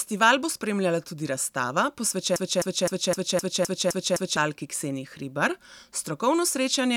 Festival bo spremljala tudi razstava, posvečena plesalki Ksenji Hribar, strokovno srečanje